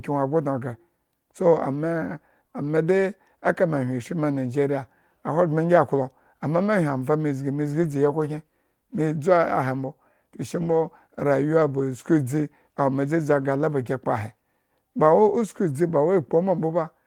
ki nwo abgo dno gre so, are ah me de e ehwen ishri me hyen avan me zgi me zgiidzi iyi okhro kyen me. e dzu ahe mbo chuku eshi mbo rayuwa ba usku edzi la wome dzadzi gre ala ba gi kpo ahe bawe usku edzi bawe akpu wuma mbuba